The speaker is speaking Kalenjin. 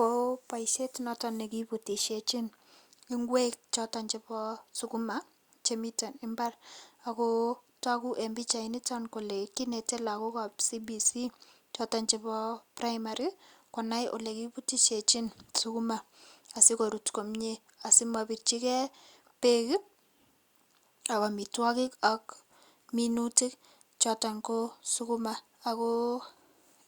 ko boisiet noto nekibutisiechin ingwek choto chebo suguma che miten imbar ago tagu en pichainito kole kinete lagokab CBC choton chebo Primari, konai olekibutisiechin suguma asikorut komie asimabirchike beek ii ak amitwogik ak minutik. Choton ko suguma ago